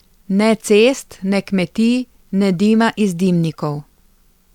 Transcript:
Ne cest, ne kmetij, ne dima iz dimnikov.